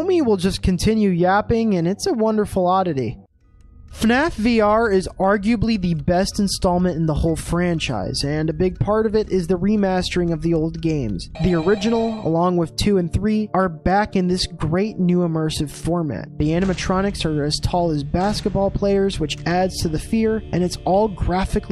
Homie will just continue yapping and it's a wonderful oddity. FNAF VR is arguably the best installment in the whole franchise, and a big part of it is the remastering of the old games. The original, along with 2 and 3, are back in this great new immersive format. The animatronics are as tall as basketball players, which adds to the fear, and it's all graphically